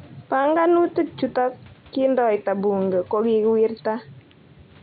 Panganutik chutok kiindoita bunge kokikiwirta